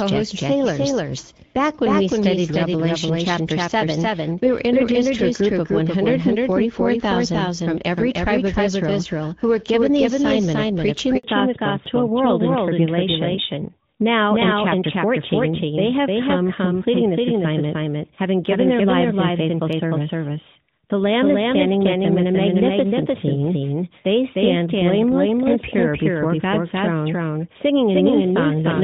host Jackie Sailors. Back when we studied Revelation chapter 7, we were introduced to a group of 144,000 from every tribe of Israel who were given the assignment of preaching gospel to a world in tribulation. Now, in chapter 14, they have come completing this assignment, having given their lives in faithful service. The Lamb is standing with them in a magnificent scene. They stand blameless and pure before God's throne singing a new song that no